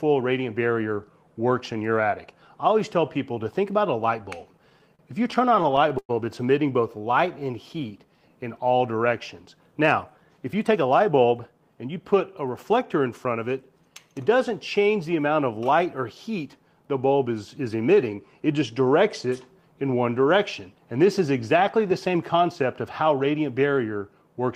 radiant barrier works in your attic. I always tell people to think about a light bulb. If you turn on a light bulb, it's emitting both light and heat in all directions. Now, if you take a light bulb and you put a reflector in front of it, it doesn't change the amount of light or heat the bulb is, is emitting. It just directs it in one direction. And this is exactly the same concept of how radiant barrier works